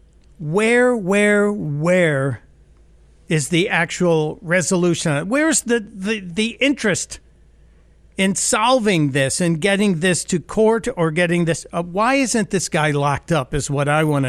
Where, where, where is the actual resolution? Where's the, the, the interest in solving this and getting this to court or getting this? Uh, why isn't this guy locked up, is what I want to